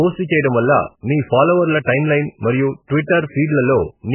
post చేయడం వల్ల మీ ఫాలోవర్ల టైమ్లైన్ మరియు ట్విట్టర్ ఫీడ్లలో